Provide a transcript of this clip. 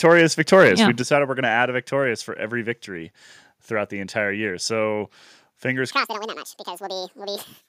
victorious, victorious. Yeah. we decided we're going to add a victorious for every victory throughout the entire year. So fingers crossed they don't win that much because we'll be we'll be